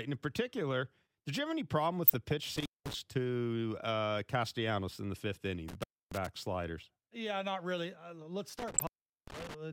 and in particular, did you have any problem with the pitch sequence to uh, Castellanos in the fifth inning, back sliders? Yeah, not really. Uh, let's start Let's